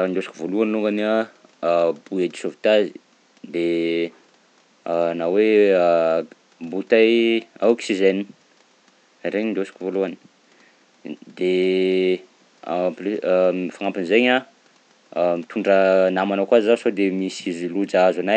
andesiko voalohany longany a bouée de sauvetage de na hoe bouteille à oxygène, regny ndôsiko voalohany de en plus fagnampin'zaigny a mitondra namana koa zaho sao de misy izy loja ahazo anay